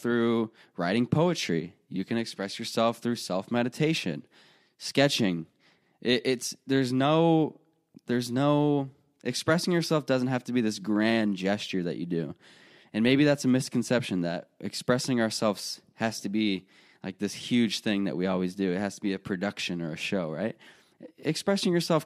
through writing poetry. You can express yourself through self meditation, sketching. It, it's there's no there's no expressing yourself doesn't have to be this grand gesture that you do. And maybe that's a misconception that expressing ourselves has to be like this huge thing that we always do. It has to be a production or a show, right? Expressing yourself